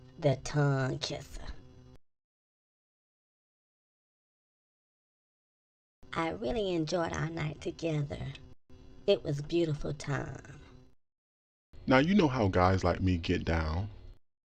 The Tongue Kisser. I really enjoyed our night together. It was beautiful time. Now, you know how guys like me get down.